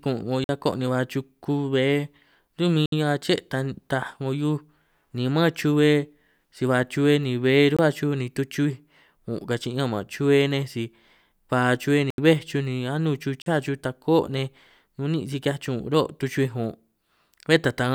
kun' 'ngo hiako' ni ba chuku bbe, ru'min ñan ché' ta taaj 'ngo hiuj ni man chuhue si ba chuhue ni bbe ruhua xuj ni tuchi'ij un' kachin ñan man chuhue nej si ba chuhue ni bbéj chuj ni anun chuj chaj chuj takó nej, unin' si ki'hiaj chuj un' ro tuchu'huij un', bé taj ta'nga